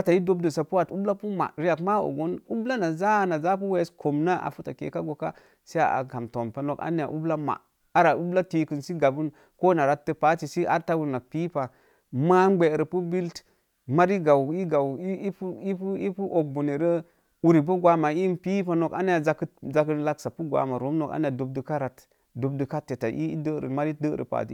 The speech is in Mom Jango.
ii dobdusapa at, ubla pu maa rii ak maa a og on, ubla najaa, ana ja pu wees komna a fotto keka goka sə a kam tos pah nok ubla maa, arra ubla tiikə sə gabə ko na rat tə paak ya sə ar tauwon nak pipah, maam gbərə pu billət ii gau, ii gau, i pu i pu ipu og bonerə, uri boo gwam ma iim pipa nok anya zakit laksapu gwam ma room mok anya not dobduka rat dobdukaratta mari dərə pa onk